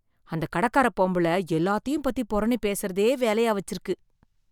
அந்த கடக்கார பொம்பள எல்லாத்தையும் பத்தி புரணி பேசறதே வேலையா வச்சிருக்கு